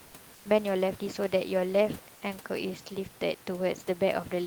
bend your left so that your left ankle is lifted towards the back of the